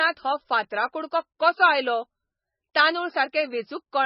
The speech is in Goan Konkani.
हो फातरा कुडको कसो आयलो? तांदूळ सारके वेचूंक